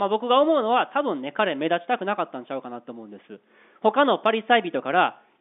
まあ、僕が思うのは、多分ね、彼目立ちたくなかったんちゃうかなと思うんです。他のパリサイ人から、